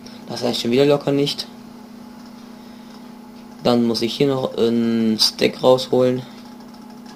Das heißt schon wieder locker nicht. Dann muss ich hier noch ein Stack rausholen.